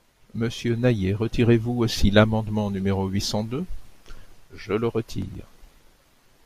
Monsieur Naillet, retirez-vous aussi l’amendement numéro huit cent deux ? Je le retire.